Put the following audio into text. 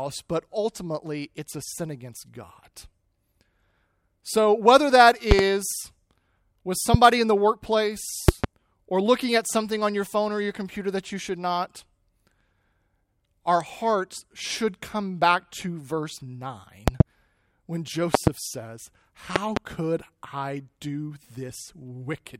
but ultimately it's a sin against God. So, whether that is with somebody in the workplace or looking at something on your phone or your computer that you should not, our hearts should come back to verse 9 when Joseph says, How could I do this